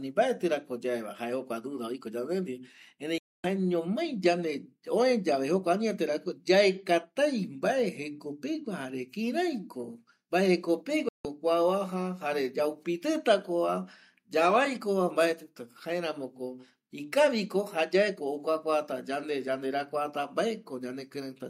mbeti ra ko yaeva jae jokua duda oiko yandendie erei jaeñomai yande ueyave jokua añete ra ko yaekatai mabe jekopegua jare kirei ko mbae jekopegua kurai uaja jare yaipitita kua, yavai kua mbaetita ko jaeramo ko ikaviko jayae ko okuakuata yande yarakuata mabe ko yande kirei yayapo